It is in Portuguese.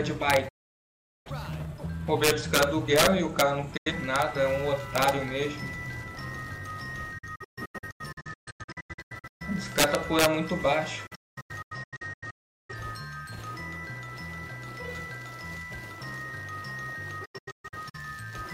de bike. Roubei a bicicleta do Gary e o cara não ter nada, é um otário mesmo. A bicicleta pula muito baixo.